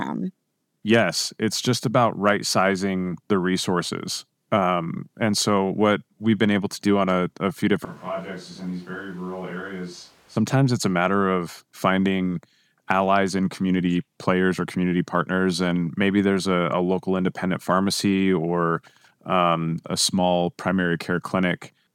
them? Yes, it's just about right sizing the resources. Um, and so what we've been able to do on a, a few different projects is in these very rural areas, sometimes it's a matter of finding allies and community players or community partners. And maybe there's a, a local independent pharmacy or um, a small primary care clinic